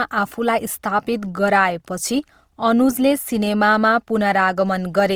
आफूलाई स्थापित गराएपछि अनुजले सिनेमामा पुनरागमन गरे।